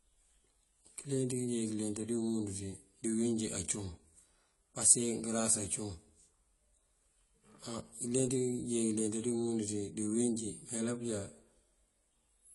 Këleenţ ngí jee ngëleenţ dí umúndu ţí dí uwínjí acum parësëk ngërása cum. Ngëleenţ dí umúndu ţí dí uwínjí mayëlan pëjá